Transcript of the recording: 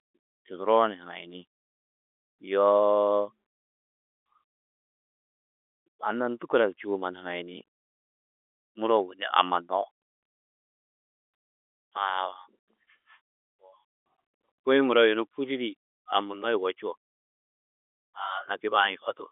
čuduroo ni hanayini, yoo anna ndû kora čûwo mannu hanayini, muro ôwonni amanno, aã to kuĩ muro yunu kûdi di amanno yugó čuo, aa anna giba-ã yuhado,